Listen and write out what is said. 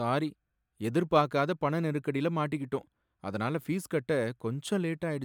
Sorry! எதிர்பார்க்காத பண நெருக்கடில மாட்டிகிட்டோம், அதனால ஃபீஸ் கட்ட கொஞ்சம் லேட்